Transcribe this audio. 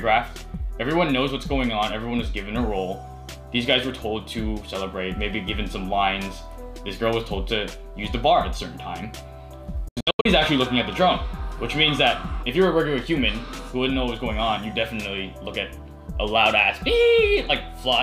Everyone knows what's going on. Everyone is given a role. These guys were told to celebrate, maybe given some lines. This girl was told to use the bar at a certain time because nobody's actually looking at the drone, which means that if you're a regular human who wouldn't know what's going on, you definitely look at a loud ass like fly